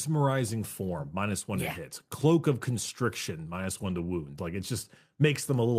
mesmerizing form, minus one yeah. to hit. Cloak of constriction, minus one to wound. Like it just makes them a little